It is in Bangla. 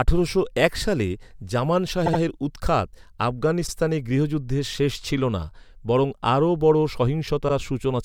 আঠারোশো এক সালে জামান শাহের উৎখাত, আফগানিস্তানে গৃহযুদ্ধের শেষ ছিল না, বরং আরও বড় সহিংসতার সূচনা